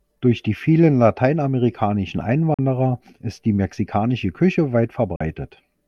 Durch die vielen lateinamerikanischen Einwanderer ist die mexikanische Küche weit verbreitet.